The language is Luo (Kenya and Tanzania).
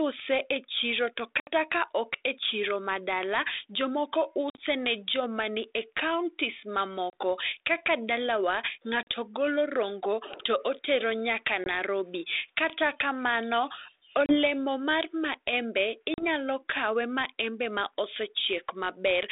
Iuse e chiro to kata ka ok e chiro ma dala, jomoko use ne joma ni e counties ma moko. Kaka dalawa, ng'ato golo Rongo to otero nyaka Narobi. Kata kamano, olemo mar maembe inyalo kawe maembe ma osechiek maber,